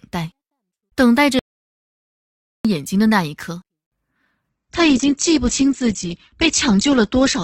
待，等待着眼睛的那一刻。他已经记不清自己被抢救了多少